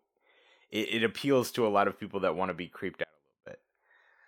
it, it appeals to a lot of people that want to be creeped bit